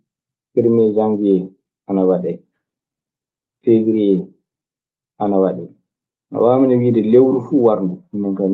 permiee sanwie ana waɗee, feewrie ana waɗee. No waawrumi wiide lewru fuu warndu minen kaa